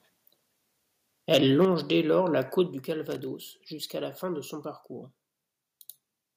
Elle longe dès lors la côte du Calvados jusqu'à la fin de son parcours.